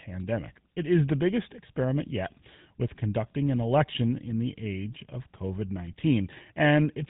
pandemic. It is the biggest experiment yet with conducting an election in the age of COVID 19, and it's